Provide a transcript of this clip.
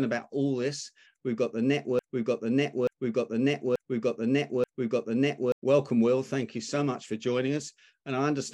about all this, we've got the networking Welcome, Will. Thank you so much for joining us. And I understand